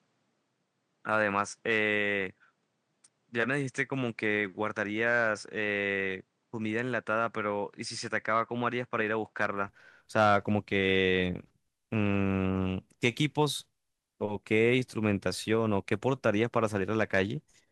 Además, eh, ya me dijiste como que guardarías eh, comida enlatada, pero ¿y si se te acaba, cómo harías para ir a buscarla? O sea, como que mm, ¿qué equipos o qué instrumentación o qué portarías para salir a la calle